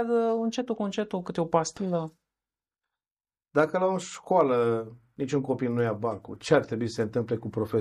da, încetul cu încetul, câte o pastilă. Dacă la o școală niciun copil nu ia bancul, ce ar trebui să se întâmple cu profesorii